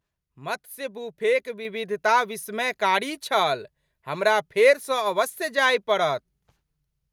मत्स्य बुफेक विविधता विस्मयकारी छल। हमरा फेरसँ अवश्य जाय पड़त।